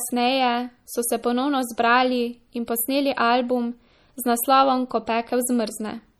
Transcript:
kasneje so se ponovno zbrali in posneli album z naslovom Ko pekel zmrzne.